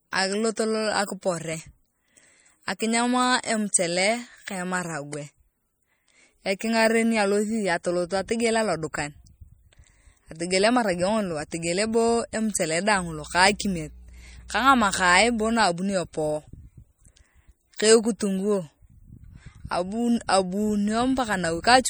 akilot loaoa akiporo akinyam emchele ke emoroge ekingaren alothi atolot atogiel mono alodukan atagiel emaragwe ngolo atogiel bo emchele dae ngolo ka akimiet ka ngamakaa boo na abuni boo epoo ka ekitunguo abunio paka nawi